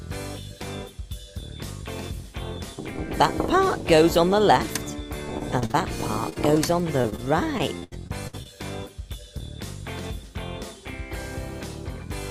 That part goes on the left and that part goes on the right.